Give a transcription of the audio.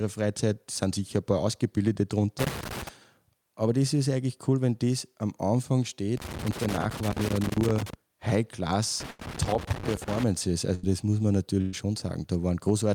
ihrer Freizeit, sind sicher ein paar Ausgebildete drunter. Aber das ist eigentlich cool, wenn das am Anfang steht und danach waren ja nur High-Class Top-Performances. Also das muss man natürlich schon sagen. Da waren